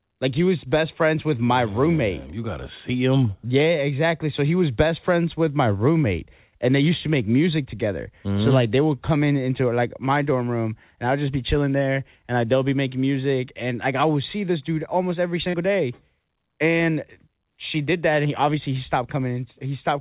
like he was best friends with my roommate. you gotta see him. Yeah, exactly. So he was best friends with my roommate, and they used to make music together. Mm-hmm. So like they would come in into like my dorm room, and I'd just be chilling there, and like, they'll be making music, and like I would see this dude almost every single day, and she did that, and he obviously he stopped coming in. He stopped